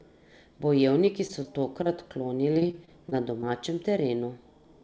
Bojevniki so tokrat klonili na domačem terenu.